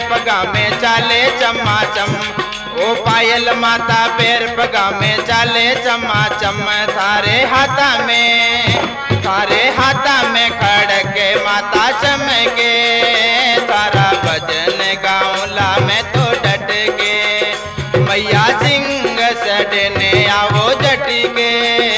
पगा में चाले चम्मा चम ओ पायल माता पैर पगा में चाले चम्मा चम थारे हाथा में थारे हाथा में खड़के माता चमक